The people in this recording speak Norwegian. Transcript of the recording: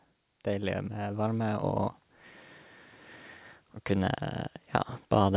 Deilig med varme og å kunne, ja, bade